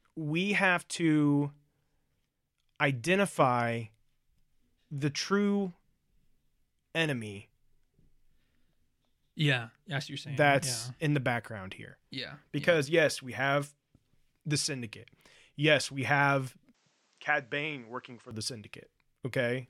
we have to identify the true enemy. Yeah, that's you're saying. That's yeah. in the background here. Yeah. Because yeah. yes, we have the syndicate. Yes, we have Cad Bane working for the syndicate. Okay?